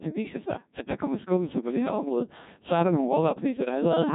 det viser sig, at der kommer skuffelser på det her område, så er der nogle råvarepriser, der allerede har